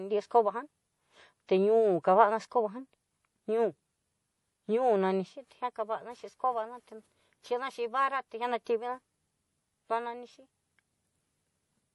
escobajan te ñu'u kaba ecoba jan ñiú ñiú nani xhí, jakavana xhin escobana ti'ó chinaxi vara teá nativina konanixhi